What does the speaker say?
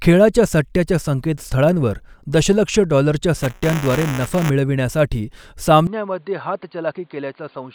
खेळाच्या सट्ट्याच्या संकेतस्थळांवर दशलक्ष डॉलरच्या सट्ट्यांद्वारे नफा मिळविण्यासाठी, सामन्यामध्ये हातचलाखी केल्याचा संशय